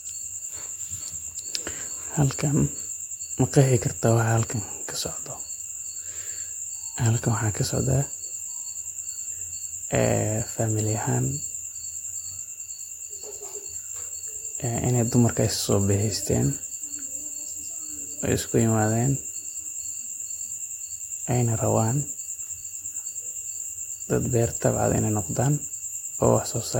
Halkan maqeexi karta waxa kasocda, waxa kasocda famil ahaan inaay dumarka isku imadeen, aay rabaan dad beer tabce inaay noqdaan,